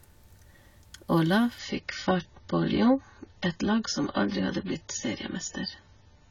Aulas fikk fart på Lyon, et lag som aldri hadde blitt seriemester.